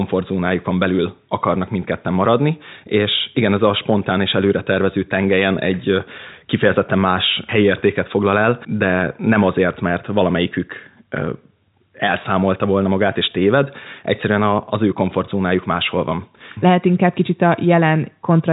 komfortzónájukon belül akarnak mindketten maradni, és igen, ez a spontán és előre tervező tengelyen egy kifejezetten más helyértéket foglal el, de nem azért, mert valamelyikük elszámolta volna magát és téved, egyszerűen az ő komfortzónájuk máshol van. Lehet inkább kicsit a jelen